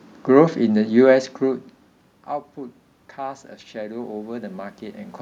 growth in the U S crude output cast a shadow over the market and